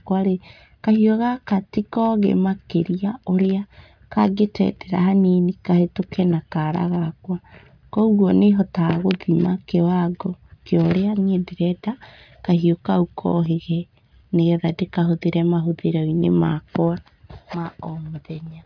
rĩ, kahiũ gaka ti kogĩ makĩria ũrĩa kangĩtendera hanini kahĩtũke na kara gakwa, koguo nĩhotaga gũthima kĩwango kĩa ũrĩa niĩ ndĩrenda kahiũ kau kohĩge nĩgetha ndĩkahũthĩre mahúthĩro-inĩ makwa ma o mũthenya.